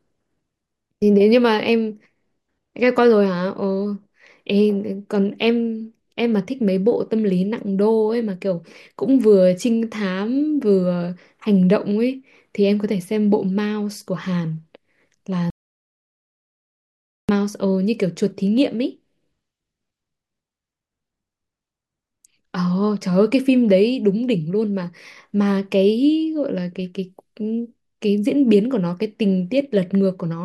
thì nếu như mà em em coi rồi hả ờ Ê, còn em em mà thích mấy bộ tâm lý nặng đô ấy mà kiểu cũng vừa trinh thám vừa hành động ấy thì em có thể xem bộ Mouse của Hàn là Mouse ờ như kiểu chuột thí nghiệm ấy Ờ, trời ơi cái phim đấy đúng đỉnh luôn mà mà cái gọi là cái cái ừ, cái diễn biến của nó cái tình tiết lật ngược của nó